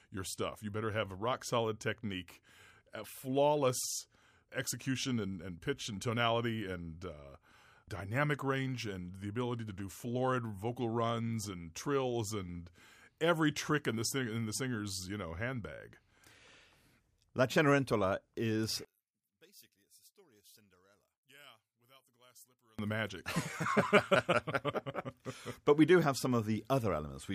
your stuff. You better have a rock solid technique, flawless execution and, and pitch and tonality and uh, dynamic range and the ability to do florid vocal runs and trills and every trick in the, sing- in the singer's you know handbag. La Cenerentola is basically it's a story of Cinderella. Yeah, without the glass slipper and the magic. but we do have some of the other elements.